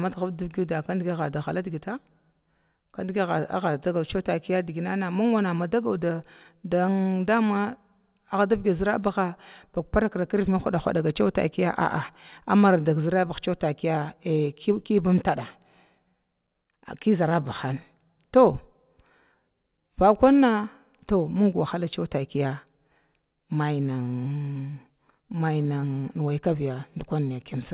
madigiv diga dauguda kandi agga da galadigita kandgi agga da taki digina nan ming wana madagal dan dama agga dagal davga zərabaha ba a parakraka nirvid mahdaga cewa a'a takiya amarar dana zərabaha cewa takiya ai ki bam ɗada ki zara saha, to vakwan na to min wahala kakiya maynin maynin waikavya dika